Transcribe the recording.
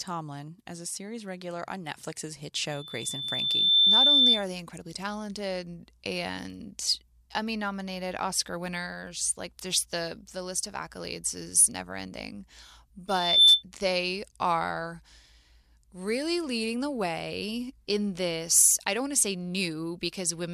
Tomlin as a series regular on Netflix's hit show Grace and Frankie. Not only are they incredibly talented and Emmy nominated Oscar winners, like just the the list of accolades is never ending, but they are really leading the way in this. I don't want to say new because women